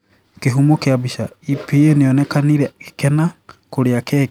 Kihumo kia bica, EPA Nionikanire gekena kũria keki